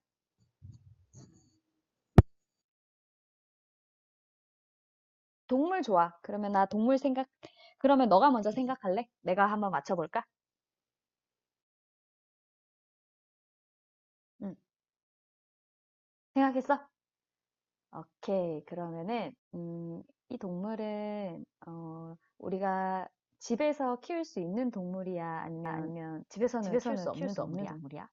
동물 좋아. 그러면 나 동물 생각, 그러면 너가 먼저 생각할래? 내가 한번 맞춰볼까? 응. 생각했어? 오케이. 그러면은, 음, 이 동물은, 어, 우리가 집에서 키울 수 있는 동물이야? 아니면 집에서는 키울 수 없는 동물이야?